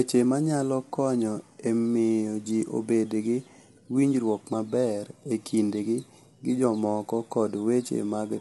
Weche manyalo konyo e miyo ji obed gi winjruok maber e kindgi gi jomoko kod weche mag